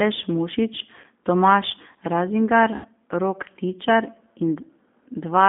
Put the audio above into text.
Aleš Mušič, Tomaž Razingar, Rok Tičar in dva